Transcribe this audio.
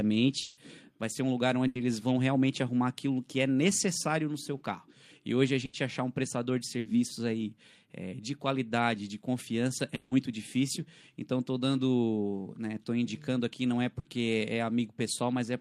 Vai ser um lugar onde eles vão realmente arrumar aquilo que é necessário no seu carro. E hoje a gente achar um prestador de serviços aí é, de qualidade, de confiança, é muito difícil. Então, estou dando, estou né, indicando aqui, não é porque é amigo pessoal, mas é